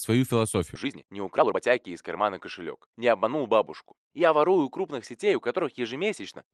свою философию. жизни не украл у работяги из кармана кошелек, не обманул бабушку. Я ворую у крупных сетей, у которых ежемесячно